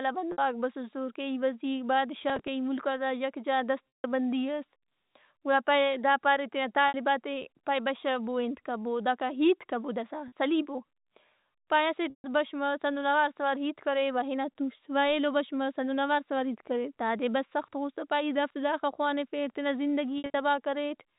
بھلا بندغاک بسُّسر۔ کیئی وزیرک، بادشاہ کیئی ملکات آ یکجادستار بندی اس۔ گُڑا پائہہ دا پارے تینا طالبات ئے پائہہ بشبو انت کبو داکا ہیت کبو داسا سلیبو۔ پائہہ اسٹ بش مس ہندن اوار سوار ہیت کرے وا ہِنا تُوس۔ وا ایلو بش مس ہندن اوار سوار ہیت کرے۔ داد ئے بس سخت غصہ پائہہ ای دافت ئے داخہ خوانِفیٹ تینا زندگی ئے تباہ کریٹ،